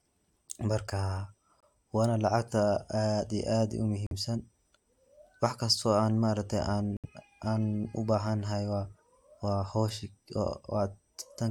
markaa waana lacagta aad iyo aad muhiimsan waxkasto aan ma aragte aan u bahanahy waa hawsha waa tan